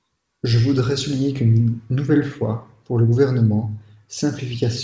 Je voudrais souligner qu’une nouvelle fois, pour le Gouvernement, simplification